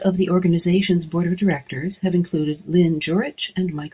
of the organization's board of directors have included Lynn Jurich and Mike